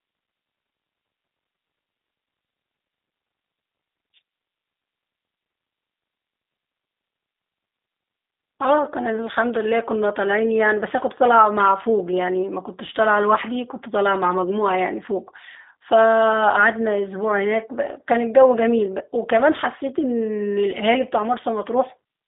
اه كان الحمد لله كنا طالعين يعني بس انا كنت طالعه مع فوق يعني ما كنتش طالعه لوحدي كنت طالعه مع مجموعه يعني فوق فقعدنا اسبوع هناك ب- كان الجو جميل ب- وكمان حسيت ان الاهالي بتاع مرسى مطروح